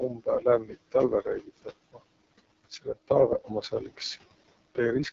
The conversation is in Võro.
umbõ lämmit talvõrõivit võtma, selle et talvõq ummaq sääl iks peris